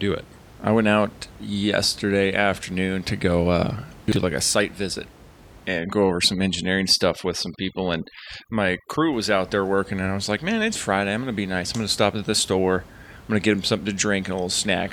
do it. I went out yesterday afternoon to go uh, do like a site visit and go over some engineering stuff with some people. And my crew was out there working, and I was like, man, it's Friday. I'm going to be nice. I'm going to stop at the store. I'm going to get him something to drink and a little snack